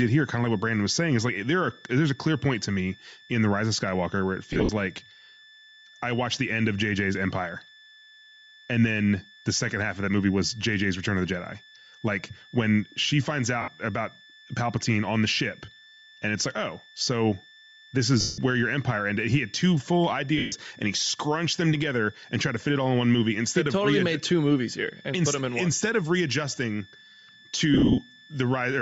did here, kind of like what Brandon was saying, is like there are there's a clear point to me in the Rise of Skywalker where it feels like I watched the end of JJ's Empire, and then the second half of that movie was JJ's Return of the Jedi. Like when she finds out about Palpatine on the ship, and it's like, oh, so this is where your empire ended. He had two full ideas and he scrunched them together and tried to fit it all in one movie. Instead he of totally readju- made two movies here and put them in one. Instead of readjusting to the rise or